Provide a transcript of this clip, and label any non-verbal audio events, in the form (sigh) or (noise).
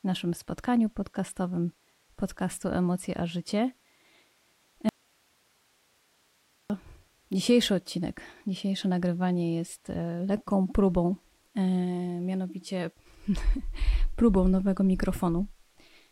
naszym spotkaniu podcastowym podcastu Emocje a Życie. dzisiejszy odcinek, dzisiejsze nagrywanie jest e, lekką próbą, e, mianowicie (laughs) próbą nowego mikrofonu,